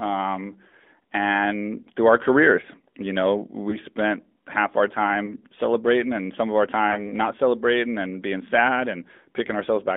um, and through our careers. You know, we spent half our time celebrating and some of our time not celebrating and being sad and picking ourselves back